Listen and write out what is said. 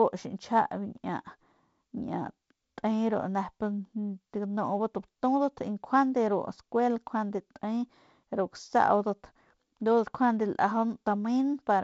bu xinchja ru te ru nep ganubat batudat y njuande ru skuel njuande te ru gasaudat ndu njuande lajaun tamen para